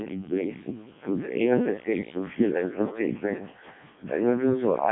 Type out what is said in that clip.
be placed into the anal passage to feel the prostate gland but nodules or